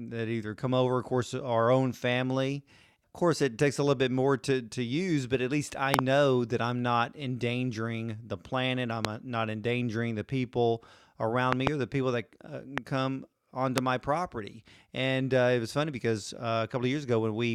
that either come over. Of course, our own family. Of course, it takes a little bit more to to use, but at least I know that I'm not endangering the planet. I'm not endangering the people around me or the people that uh, come onto my property. And uh, it was funny because uh, a couple of years ago when we